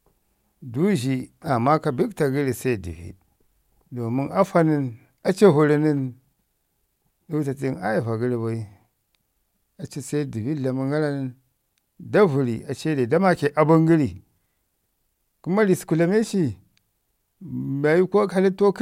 duuzhi aa maaka bit to gəri se dəviɗ, domin afa nən, aci vəri nən, duutatin aa iva gəri bai, aci se dəviɗ dlamən gara nən da vəri aci ye dayi da maake abən gəri, kuma ri dlame aci halittau